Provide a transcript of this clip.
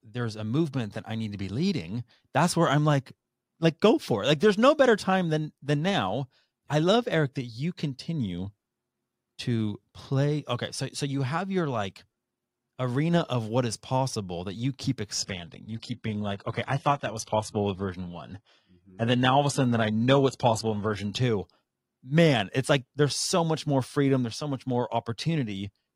there's a movement that I need to be leading, that's where I'm like, like go for it. Like there's no better time than than now. I love Eric that you continue to play. Okay, so so you have your like arena of what is possible that you keep expanding. You keep being like, okay, I thought that was possible with version one. Mm-hmm. And then now all of a sudden that I know what's possible in version two. Man, it's like there's so much more freedom, there's so much more opportunity